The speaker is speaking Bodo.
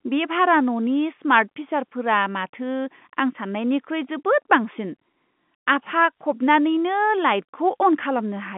बे भारा न'नि स्मार्ट फिचारफोरा माथो आं सान्नायनिख्रुइ जोबोद बांसिन। आफा खबनानैनो लाइटखौ अन खालामनो